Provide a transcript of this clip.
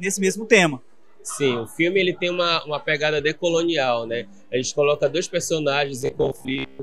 nesse mesmo tema. Sim, o filme ele tem uma, uma pegada decolonial, né? A gente coloca dois personagens em conflito,